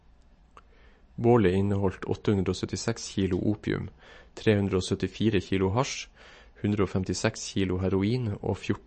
Bålet inneholdt 876 kilo opium, 374 kilo hasj, 156 kilo heroin og 14